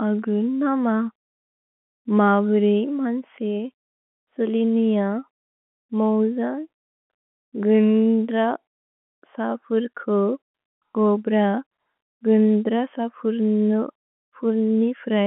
हगु नम। मव्रि मन्से सोलिनिअ मौजन् गुन्द्र सफुर्कु गोब्र गुन्द्र सफुर्नु फुर्नि फ्रए